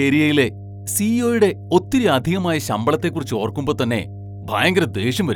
ഏരിയയിലെ C. E. ഒ.യുടെ ഒത്തിരി അധികമായ ശമ്പളത്തെ കുറിച്ച് ഓർക്കുമ്പോ തന്നെ ഭയങ്കര ദേഷ്യം വരും.